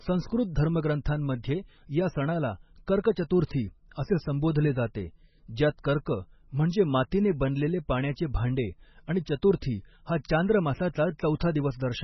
संस्कृत धर्मग्रंथांमध्ये, या सणाला कर्क चतुर्थी असे संबोधले जाते, ज्यात कर्क म्हणजे मातीने बनलेले पाण्याचे भांडे, आणि चतुर्थी हा चांद्रमासाचा चौथा दिवस